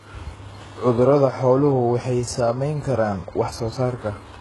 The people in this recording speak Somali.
Cudurada xooluhu waxay saamayn karaan wax soo saarka.